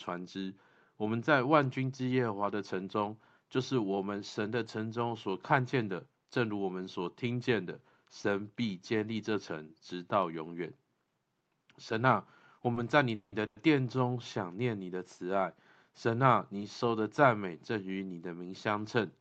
船只。我们在万军之耶华的城中，就是我们神的城中所看见的，正如我们所听见的，神必建立这城直到永远。神啊，我们在你的殿中想念你的慈爱。神啊，你受的赞美正与你的名相称，